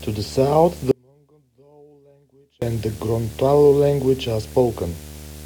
To the south, the and the Gorontalo language are spoken.